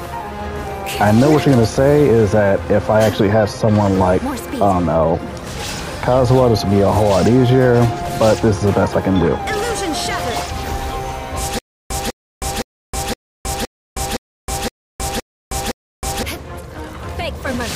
I know what you're going to say is that if I actually have someone like, I don't know, Kazuha, this would be a whole lot easier, but this is the best I can do. Illusion shattered. Stabilize. Beg for mercy.